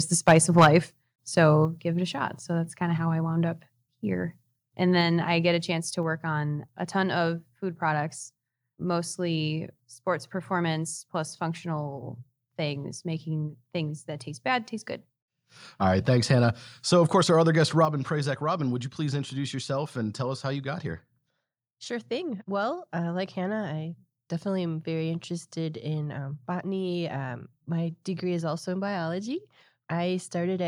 is the spice of life. So give it a shot. So that's kind of how I wound up here. And then I get a chance to work on a ton of food products, mostly sports performance plus functional things, making things that taste bad taste good. All right. Thanks, Hannah. So, of course, our other guest, Robin Prazak. Robin, would you please introduce yourself and tell us how you got here? Sure thing. Well, uh, like Hannah, I definitely am very interested in um, botany. Um, my degree is also in biology. I started